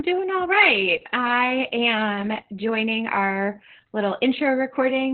doing all right. I am joining our little intro recording